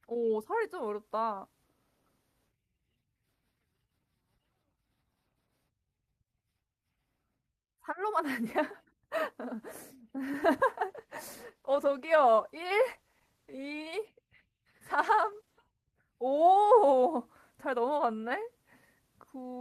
오, 살이 좀 어렵다. 살로만 아니야? 어, 저기요. 1, 2, 4, 오잘 넘어갔네? 구,